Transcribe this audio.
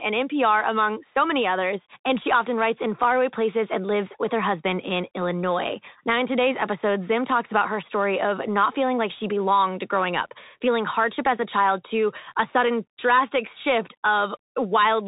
and NPR, among so many others. And she often writes in faraway places and lives with her husband in Illinois. Now, in today's episode, Zim talks about her story of not feeling like she belonged growing up, feeling hardship as a child to a sudden drastic shift of wildly